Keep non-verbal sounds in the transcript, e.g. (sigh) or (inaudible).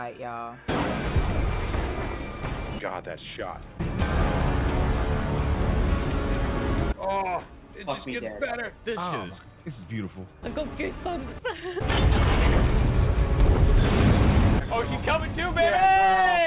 fight, y'all. God, that shot. Oh, it Fuck just gets dead. better. This oh, shit is, this is beautiful. I've got goosebumps. (laughs) Oh, she's coming too, baby! Yeah,